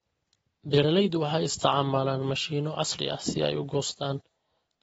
Beeraleydu waxay isticmaalaan mashiino casri ah si ay u goostaan